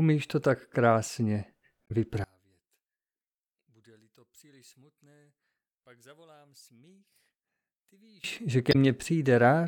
Umíš to tak krásně vyprávět. Bude-li to příliš smutné, pak zavolám smích. Ty víš, že ke mně přijde rád